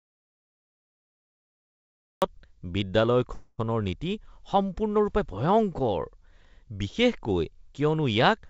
ওপৰত বিদ্যালয়ৰ নীতি সম্পূৰ্ণৰূপে ভয়ংকৰ, বিশেষকৈ কিয়নো ইয়াক